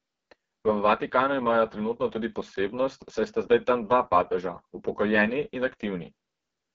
V Vatikanu imajo trenutno tudi posebnost, saj sta zdaj tam dva papeža, upokojeni in aktivni.